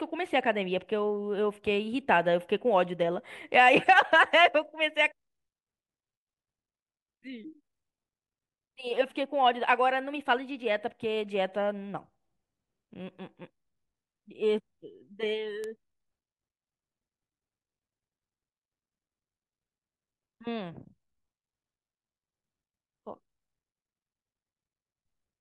que eu comecei a academia, porque eu, eu fiquei irritada, eu fiquei com ódio dela. E aí eu comecei a. Sim, eu fiquei com ódio. Agora não me fale de dieta, porque dieta, não. Hum, hum, hum. E- de- hum,